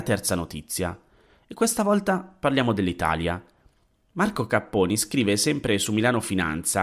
terza notizia. E questa volta parliamo dell'Italia. Marco Capponi scrive sempre su Milano Finanza